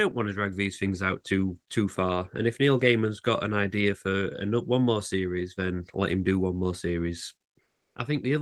don't want to drag these things out too too far. And if Neil Gaiman's got an idea for an, one more series, then let him do one more series. I think the other